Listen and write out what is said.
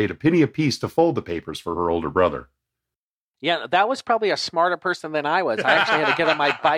paid a penny a piece to fold the papers for her older brother. Yeah, that was probably a smarter person than I was. I actually had to get on my bike